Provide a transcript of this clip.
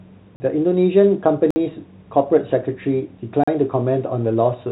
the Indonesian company's corporate secretary decline to comment on the lawsuit